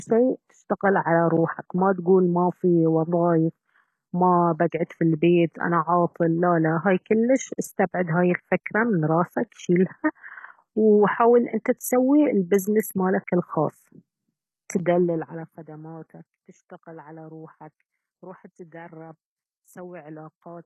شيء تشتغل على روحك ما تقول ما في وظايف ما بقعد في البيت أنا عاطل. لا لا هاي كلش استبعد هاي الفكرة من راسك شيلها وحاول أنت تسوي البزنس مالك الخاص تدلل على خدماتك تشتغل على روحك روح تدرب سوي علاقات